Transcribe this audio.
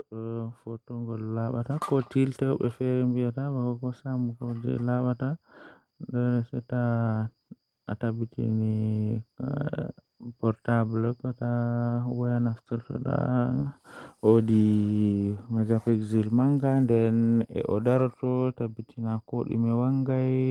fingernails ngal toŋngol ngal ngam hokka ngal he fingernails ngal. Hokkondir fingernails ngal so tawii waawataa njiddaade toŋngol ngal ngam njiddaade kadi ɓuri. Jokkondir fingernails ngal e